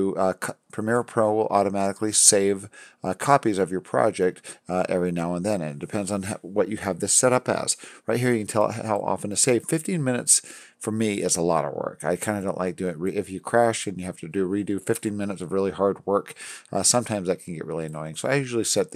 uh, Premiere Pro will automatically save uh, copies of your project uh, every now and then, and it depends on what you have this set up as. Right here, you can tell how often to save. 15 minutes for me is a lot of work. I kind of don't like doing it. If you crash and you have to do redo 15 minutes of really hard work, uh, sometimes that can get really annoying. So I usually set